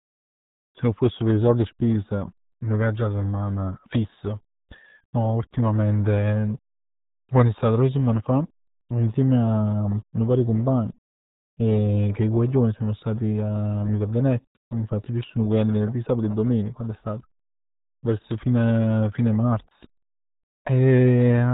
Si nun foss p' 'e sord spis, nu viaggio 'a semmana spiss. Mo ultimamente ho iniziato a doje semman fa, insieme a a nu par 'e cumpagn e cu 'e guaglione simm stati a Venezia. Amma fatt giust nu venerdì, sabato e domenica. Quann è stat? Verso fine, fine marzo, e 'a